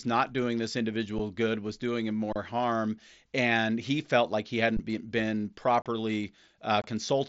not doing this individual good, was doing him more harm and he felt like he hadn't be, been properly uh, consulted